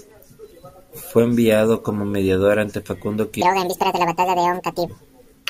Fue enviado como mediador ante Facundo Quiroga en vísperas de la batalla de Oncativo.